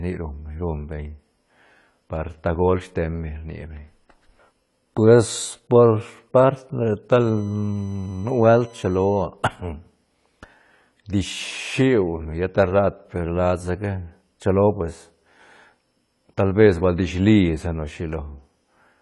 shinic ruñ beñ guñ beñ par tagol steiñ beñ rni beñ pues por sparta nare tal nubuelt rchiloa dishiune lla te rat per lasaca rchi loa pues tal vez bal dish lisane o shilo